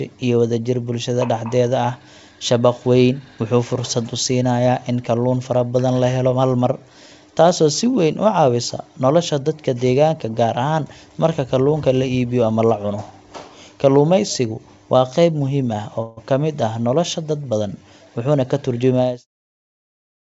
iyo wadajir bulshada dhexdeeda ah. Shabaq weyn wuxuu fursad u siinayaa in kalluun fara badan la helo hal mar, taasoo si weyn u caawisa nolosha dadka deegaanka, gaar ahaan marka kalluunka la iibiyo ama la cuno. Kalluumeysigu waa qeyb muhiim ah oo ka mid ah nolosha dad badan, wuxuuna ka tarjumayaa sida ay dadka u